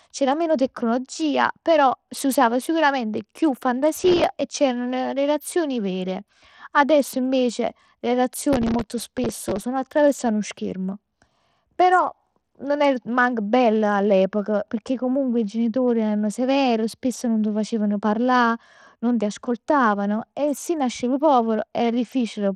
C'era meno tecnologia, però si usava sicuramente chiù fantasia e c'erano 'e relazioni vere. Adesso invece le relazioni molto spesso sono attraverso 'a nu scherm. Però non era manc bell' all'epoca, pecchè comunque 'e genitor erano spesso severi, nun t' facevan parlà, non ti ascoltavano. E si nasciv povero era difficile a